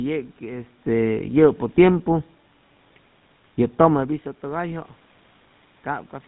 y yeg este yʉpʉ tiempu ye tʉme hizʉb tʉgayjʉ cap ca